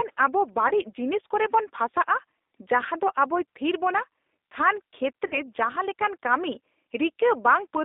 ᱟᱵᱚ ᱵᱟᱹᱲᱤᱡ ᱡᱤᱱᱤᱥ ᱠᱚᱨᱮ ᱵᱚᱱ ᱯᱷᱟᱥᱟᱜᱼᱟ ᱡᱟᱦᱟᱸᱫᱚ ᱟᱵᱚᱭ ᱛᱷᱤᱨ ᱵᱚᱱᱟ ᱠᱷᱟᱱ ᱠᱷᱮᱛᱨᱮ ᱡᱟᱦᱟ ᱞᱮᱠᱟᱱ ᱠᱟᱹᱢᱤ ᱨᱤᱠᱟᱹ ᱵᱟᱝ